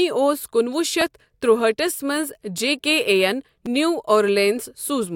اوس کُنوُہ شیتھ تُرہأٹھس منٛز جے کے اے یَن نیو اورلینز سوٗزمُت۔